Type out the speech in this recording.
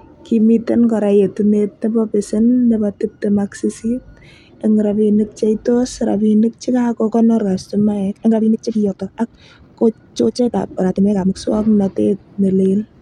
Kimiten kora yetunet nebo pasen nebo tibtem ak sisit, en rabinik cheitois rabinik chekakonor kastomaek, en rabinik che kiyokto ak kochochetab oratinwekab muswog'notet ne leel.